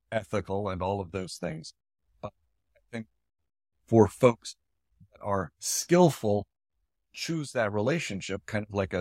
ethical, and all of those things. But I think for folks that are skillful, choose that relationship, kind of like a